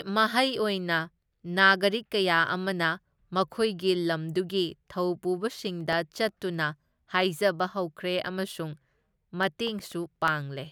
ꯃꯍꯩ ꯑꯣꯏꯅ ꯅꯥꯒꯔꯤꯛ ꯀꯌꯥ ꯑꯃꯅ ꯃꯈꯣꯢꯒꯤ ꯂꯝꯗꯨꯒꯤ ꯊꯧꯄꯨꯕꯁꯤꯡꯗ ꯆꯠꯇꯨꯅ ꯍꯥꯢꯖꯕ ꯍꯧꯈ꯭ꯔꯦ ꯑꯃꯁꯨꯡ ꯃꯇꯦꯡꯁꯨ ꯄꯥꯡꯂꯦ꯫